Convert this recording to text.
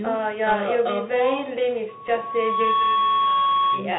ya it will be very lame if just say J_J-Lin now again